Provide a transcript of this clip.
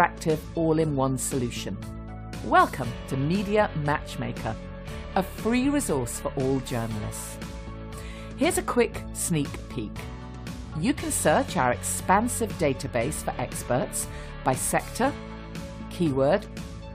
interactive, all in one solution. Welcome to Media Matchmaker, a free resource for all journalists. Here's a quick sneak peek. You can search our expansive database for experts by sector, keyword,